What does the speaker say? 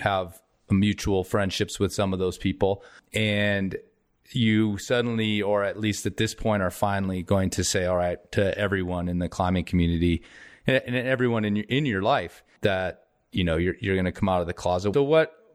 have mutual friendships with some of those people. And you suddenly, or at least at this point, are finally going to say, all right, to everyone in the climbing community and everyone in your, in your life that, you know, you're, you're going to come out of the closet. So what